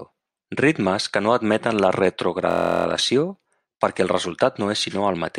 ritmes que no admeten la retrogradació, perquè el resultat no és sinó el